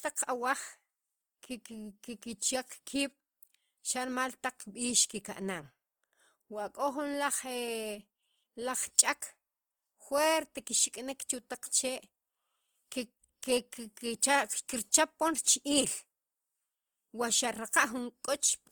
Etaq awaj kiki kiki chak kiib' xa rimal taq b'iix kikanan wa k'o jun laj ch'ak juert kixik'inek chu' taq chee' kiki kir kirchak pon richib'il wa xa' raqa' jun jun k'och